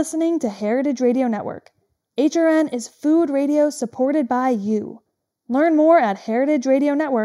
listening to Heritage Radio Network. HRN is food radio supported by you. Learn more at heritageradionetwork.org.